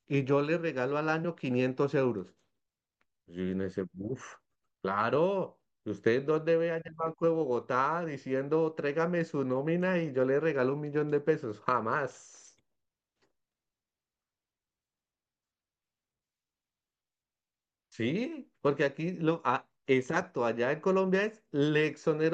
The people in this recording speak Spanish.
y yo le regalo al año 500 euros. Y uno dice, uff, claro, ¿usted dónde ve allá el Banco de Bogotá diciendo, tráigame su nómina y yo le regalo un millón de pesos? Jamás. Sí, porque aquí lo, ah, exacto, allá en Colombia es, le exonero